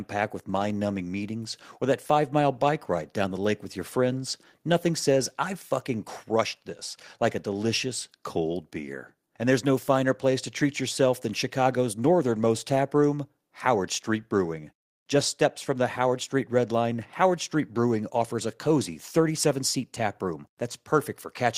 packed with mind numbing meetings or that five mile bike ride down the lake with your friends, nothing says, I fucking crushed this like a delicious cold beer. And there's no finer place to treat yourself than Chicago's northernmost taproom, Howard Street Brewing. Just steps from the Howard Street Red Line, Howard Street Brewing offers a cozy 37 seat tap room that's perfect for catching